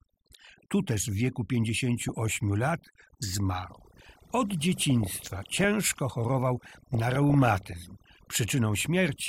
Tu też w wieku 58 lat zmarł. Od dzieciństwa ciężko chorował na reumatyzm. Przyczyną śmierci